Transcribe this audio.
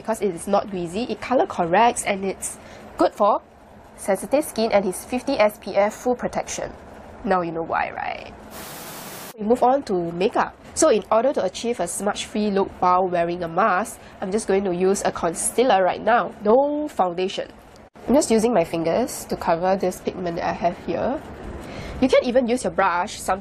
because it is not greasy, it color corrects and it's good for sensitive skin and it's 50 SPF full protection. Now you know why, right? We move on to makeup. So in order to achieve a smudge-free look while wearing a mask, I'm just going to use a concealer right now, no foundation. I'm just using my fingers to cover this pigment that I have here. You can even use your brush, something